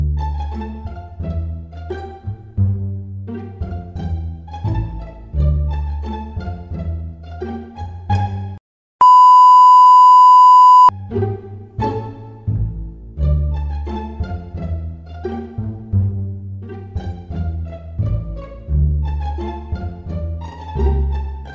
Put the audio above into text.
People